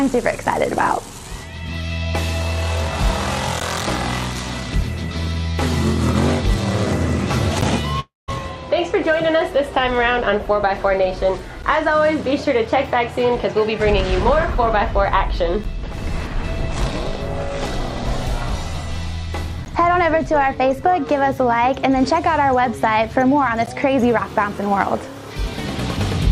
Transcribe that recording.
super excited about. for joining us this time around on 4x4 Nation. As always, be sure to check back soon because we'll be bringing you more 4x4 action. Head on over to our Facebook, give us a like, and then check out our website for more on this crazy rock bouncing world.